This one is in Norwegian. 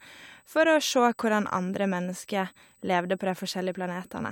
For å sjå hvordan andre mennesker levde på de forskjellige planetene.